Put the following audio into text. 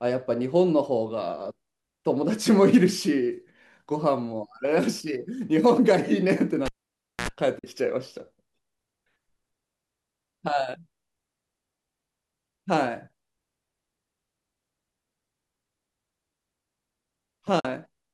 あ、やっぱ日本の方が友達もいるし、ご飯もあれだし、日本がいいねってな帰ってきちゃいました。はい、はい、はい、